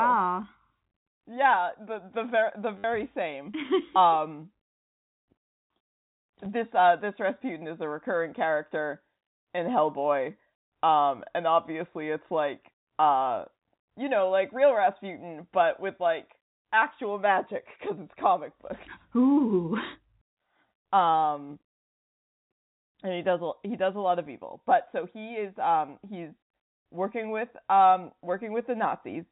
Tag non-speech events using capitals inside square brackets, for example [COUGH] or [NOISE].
rah. Yeah, the the very the very same. [LAUGHS] um, this uh this Rasputin is a recurring character in Hellboy. Um, and obviously it's like uh you know, like real Rasputin, but with like actual magic because it's comic books. Ooh. Um, and he does he does a lot of evil. But so he is um, he's working with um, working with the Nazis,